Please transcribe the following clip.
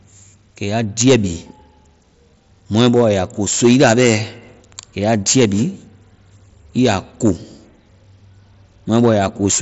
kɛ ya jiiɛ bi. Mɔɛbɔ ya ko soi ya bɛ. Kɛ ya jii bi ii ya ko. Mɔɛbɔ ya ko